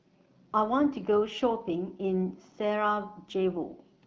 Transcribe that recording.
I want to Go Shopping in Sarajevo